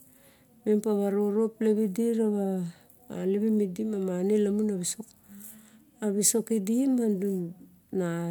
mem pava roroplepidi ra a alivi idi ma ani lamun a visok ia visok kidi ma